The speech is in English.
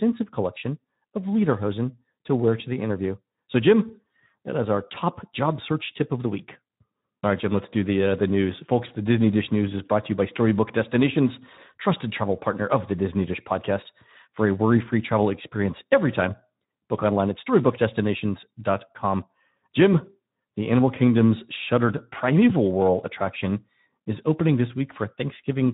extensive collection of Lederhosen to wear to the interview. So, Jim, that is our top job search tip of the week. All right, Jim, let's do the uh, the news, folks. The Disney Dish News is brought to you by Storybook Destinations, trusted travel partner of the Disney Dish podcast. For a worry-free travel experience every time, book online at StorybookDestinations.com. Jim, the Animal Kingdom's shuttered Primeval Whirl attraction is opening this week for Thanksgiving